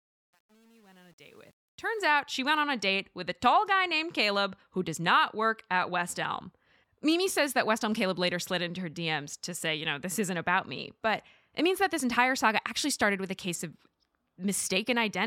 that Mimi went on a date with. Turns out she went on a date with a tall guy named Caleb who does not work at West Elm. Mimi says that West Elm Caleb later slid into her DMs to say, you know, this isn't about me. But it means that this entire saga actually started with a case of mistaken identity.